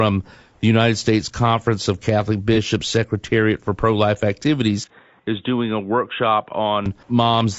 from the United States Conference of Catholic Bishops Secretariat for Pro Life Activities is doing a workshop on moms